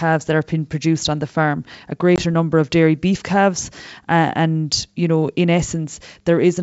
calves that are being produced on the farm. A greater number of dairy beef calves. Uh, and, you know, in essence, there isn't